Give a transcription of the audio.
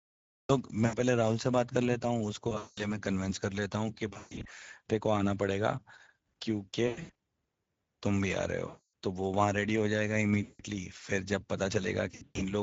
लोग पहले राहुल से बात कर लेता हूँ उसको अकेले में कन्विंस कर लेता हूँ कि भाई तेरे को आना पड़ेगा क्योंकि तुम भी आ रहे हो तो वो वहाँ रेडी हो जाएगा इमीडिएटली फिर जब पता चलेगा कि तीन लोग